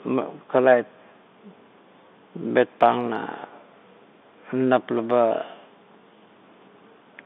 mime kalat bet pang na nap leba